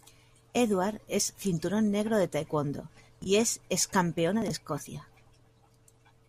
Edwards es cinturón negro en Tae Kwon Do y es ex-campeona de Escocia.